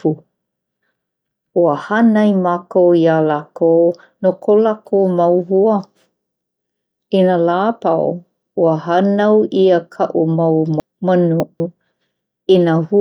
pū. Ua hānai mākou iā lākou no ko lākou mau hua. I nā lā a pau, ua hānau ʻia kaʻu mau <m-lettersound> manu i nā